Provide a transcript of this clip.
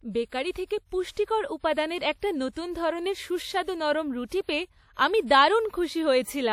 Bakery থেকে পুষ্টিকর উপাদানের একটা নতুন ধরনের সুস্বাদু নরম রুটি পেয়ে আমি দারুণ খুশি হয়েছিলাম।